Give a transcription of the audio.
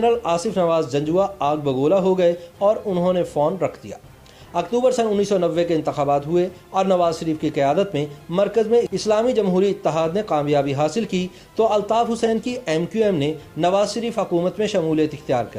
general Asif Nawaz Janjua आग बगोला हो गए और उन्होंने फ़ोन रख दिया अक्टूबर सन 1990 के इंतबात हुए और नवाज शरीफ की क्यादत में मरकज़ में इस्लामी जमहूरी इतिहाद ने कामयाबी हासिल की तो अल्ताफ़ हुसैन की एम क्यू एम ने नवाज शरीफ हुकूमत में शमूलियत इख्तियार कर